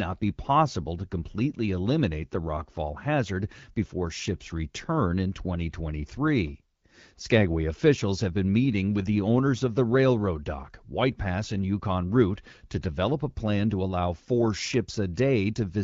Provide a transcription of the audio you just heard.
not be possible to completely eliminate the rockfall hazard before ships return in 2023. Skagway officials have been meeting with the owners of the railroad dock, White Pass, and Yukon route to develop a plan to allow four ships a day to visit